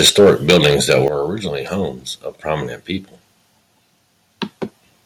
historic buildings that were originally homes of prominent people.